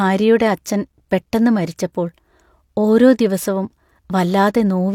ഭാര്യയുടെ അച്ഛൻ പെട്ടെന്ന് മരിച്ചപ്പോൾ ഓരോ ദിവസവും വല്ലാതെ നോവില്‍